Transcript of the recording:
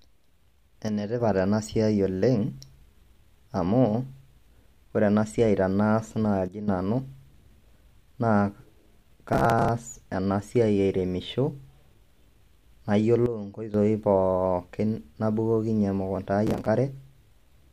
Ene tipat ena siai oleng' amu ore ena siai tenaas naaji nanu kaas ena siai airemisho nayiolou nkoitoi pookin nabukokinye emukunda ai enkare,